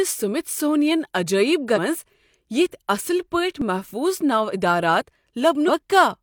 Smithsonian عجٲیب منٛز یتھۍ اصٕل پٲٹھۍ محفوض نوادرات لبنک توقع۔